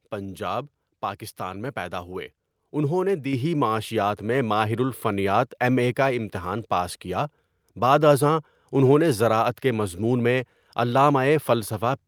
پنجاب، پاکستان میں پیدا ہوئے انہوں نے دیہی معاشیات میں ماہر الفنیات ایم اے کا امتحان پاس کیا بعد ازاں انہوں نے زراعت کے مضمون میں علامۂِ فلسفہ